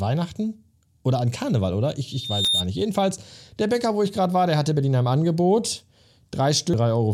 Weihnachten oder an Karneval, oder? Ich, ich weiß es gar nicht. Jedenfalls, der Bäcker, wo ich gerade war, der hatte Berliner im Angebot. Drei Stück 3,50